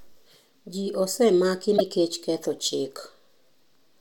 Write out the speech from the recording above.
Ji osemaki nikech ketho chik.